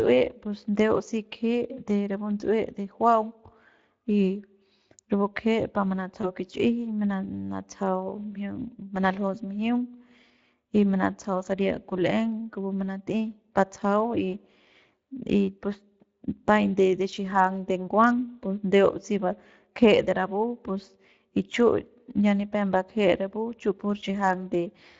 ndts'ue ndeu si kje de rapu ndutsue de juaung y rapu kje pa manatsajau kichijiñ manatsajau manaljuts mjiung y manatsajau saria kul'eng kupu manat'ey batsajau y y pues paiñ de xijiang de nguang pus ndeu si va kje de rapu pus y chu ya nipep mbakje rapu chu pur xijiang de